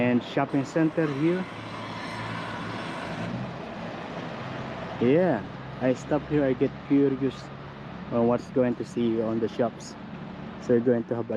and shopping center here yeah I stop here I get curious on what's going to see on the shops so we're going to have a